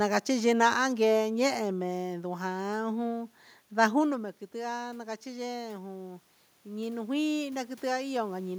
na cachi yee juun i un cuii quiti a io a ni